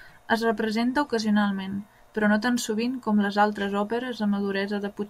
Es representa ocasionalment, però no tan sovint com les altres òperes de maduresa de